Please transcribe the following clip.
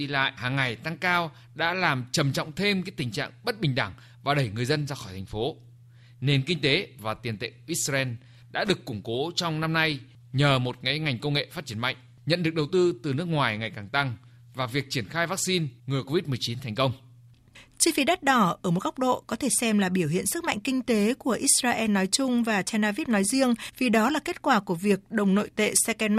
đi lại hàng ngày tăng cao đã làm trầm trọng thêm cái tình trạng bất bình đẳng và đẩy người dân ra khỏi thành phố. Nền kinh tế và tiền tệ Israel đã được củng cố trong năm nay nhờ một cái ngành công nghệ phát triển mạnh, nhận được đầu tư từ nước ngoài ngày càng tăng và việc triển khai vaccine ngừa COVID-19 thành công. Chi phí đắt đỏ ở một góc độ có thể xem là biểu hiện sức mạnh kinh tế của Israel nói chung và Tel Aviv nói riêng, vì đó là kết quả của việc đồng nội tệ sẽ kèn